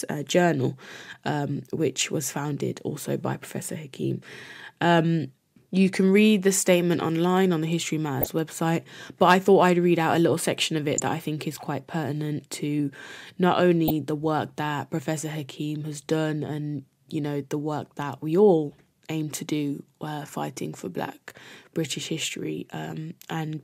uh, journal, um, which was founded also by Professor Hakim. Um, you can read the statement online on the History Matters website, but I thought I'd read out a little section of it that I think is quite pertinent to not only the work that Professor Hakim has done and, you know, the work that we all aim to do uh, fighting for black British history um, and